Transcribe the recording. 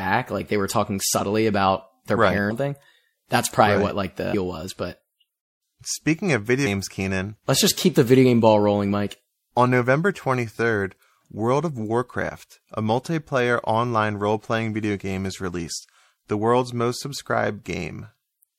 back, like they were talking subtly about their right. parents something. That's probably right. what like the appeal was. But speaking of video games, Keenan, let's just keep the video game ball rolling, Mike. On November 23rd, World of Warcraft, a multiplayer online role playing video game, is released, the world's most subscribed game.